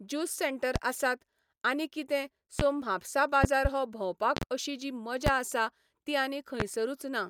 Juice centre आसात, आनी कितें सो म्हापसा बाजार हो भोंवपाक अशी जी मजा आसा ती आनी खंयसरूच ना.